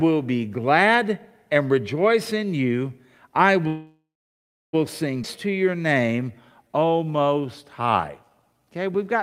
will be glad and rejoice in you. I will sing to your name, O Most High. Okay, we've got